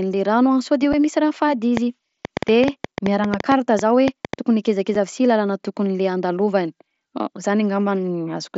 anle rano a sao de hoe misy raha fady izy, de miaragna carte zah hoe tokony akaizakaiza aby si lalana tokony le andalovana, zany angamba no azoko